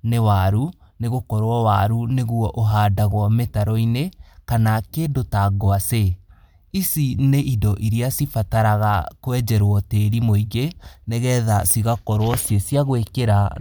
nĩ waru, nĩgũkorwo waru nĩguo ũhandagwo mĩtaro -inĩ kana kĩndũ ta gwacĩ, ici nĩ indo iria cibataraga kwenjerwo tĩri mwĩngĩ nĩgetha cigakorwo ci cia gwĩkĩra